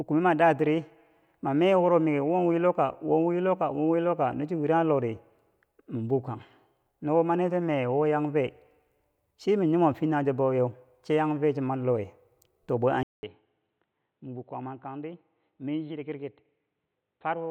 kume ma datiri ma me wuri win lohka wo win lohka no chi win lohdi man bukanghe Wo mani dir man me miki yanfe sai mi yimon fyetanghe cho ban wiye chiyanfe cho mani lohiwe too bwe an yiye mi yichiti kirkir farubo